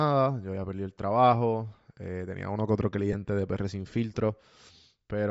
nada, yo ya perdí el trabajo, eh, tenía uno que otro cliente de PR sin filtro, pero